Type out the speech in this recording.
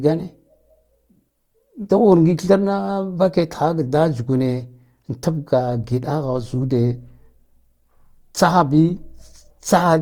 gane dawar ngir tharna vake thahak da tsgune tabka giɗaha zude tsaha bi tsaha